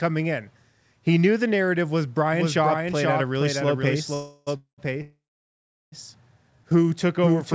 coming in. He knew the narrative was Brian Shaw played at a really slow pace, who took over for George Karl, who played